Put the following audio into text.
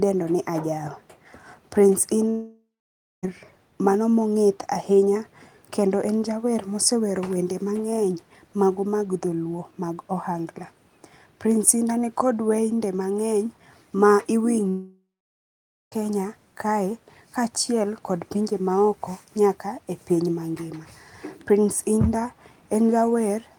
midendo ni ajawa. Prince Indah mano mongith ahinya kendo en jawer mosewero wende mangeny mago mag dholuo mago mag ohangla. Pince indah nikod wende mangeny ma iwinjo Kenya kae kachiel kod pinje maoko nyaka e piny mangima. Prince Indah en jawer